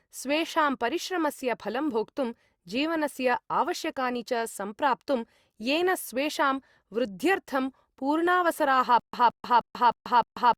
स्वेषां परिश्रमस्य फलं भोक्तुं, जीवनस्य आवश्यकानि च सम्प्राप्तुं, येन स्वेषां वृद्ध्यर्थं पूर्णावसराः मन्यामहे।